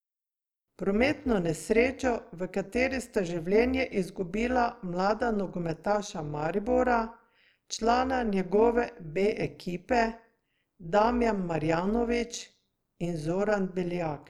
Prometno nesrečo, v kateri sta življenji izgubila mlada nogometaša Maribora, člana njegove B ekipe, Damjan Marjanović in Zoran Beljak.